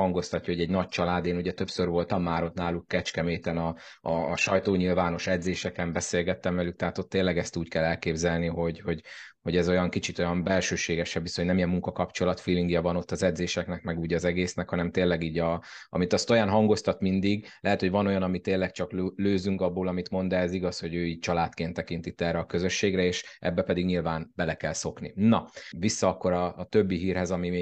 hangoztatja, hogy egy nagy család, én ugye többször voltam már ott náluk Kecskeméten a, a, a sajtónyilvános edzéseken, beszélgettem velük, tehát ott tényleg ezt úgy kell elképzelni, hogy, hogy, hogy ez olyan kicsit olyan belsőségesebb, viszont nem ilyen munkakapcsolat feelingje van ott az edzéseknek, meg úgy az egésznek, hanem tényleg így, a, amit azt olyan hangoztat mindig, lehet, hogy van olyan, amit tényleg csak lőzünk abból, amit mond, de ez igaz, hogy ő így családként tekint itt erre a közösségre, és ebbe pedig nyilván bele kell szokni. Na, vissza akkor a, a többi hírhez, ami még